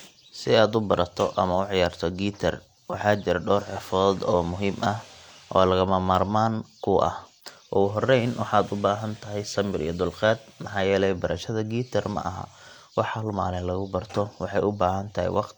Si aad u barato ama u ciyaarto gitaar, waxaa jira dhowr xirfadood oo muhiim ah oo lagama maarmaan kuu ah. Ugu horreyn, waxaad u baahan tahay samir iyo dulqaad, maxaa yeelay barashada gitaar ma aha wax hal maalin lagu barto; waxay u baahan tahay waqti